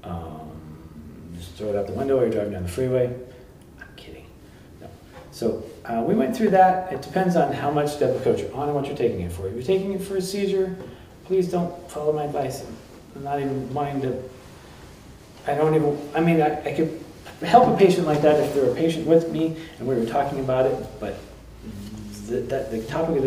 Um, just throw it out the window while you're driving down the freeway. I'm kidding. No. So uh, we went through that. It depends on how much Depakote you're on and what you're taking it for. If you're taking it for a seizure, please don't follow my advice. I'm not even wanting to. I don't even. I mean, I, I could help a patient like that if they're a patient with me and we were talking about it, but the, that, the topic of